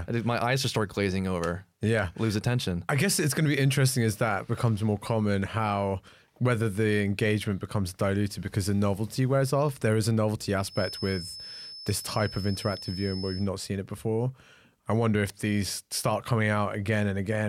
did, my eyes just start glazing over yeah lose attention i guess it's going to be interesting as that becomes more common how whether the engagement becomes diluted because the novelty wears off there is a novelty aspect with this type of interactive viewing where we've not seen it before i wonder if these start coming out again and again